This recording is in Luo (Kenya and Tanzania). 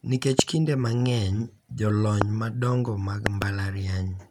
Nikech kinde mang`eny jolony madongo mag mbalariany.